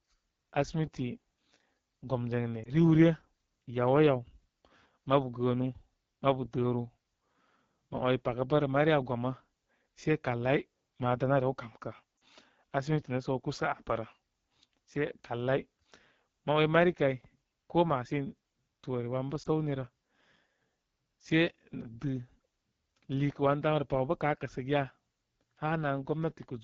asimiti gomzwayne riw ryə, yaw wa yaw, mabu gəə nu mabu dəru. Mə way paga bə' rə mari aa gomə se kalai ma dan arew kam kə. Asimiti nə' səw kusa abə rə se kal ai. Mə 'way mari kay ko machine toore wan bə' əwi rə. Se nə dɨ, liikə wan dam rə pa aw bə' ka' kəsə giya. Hanahan gomnati kə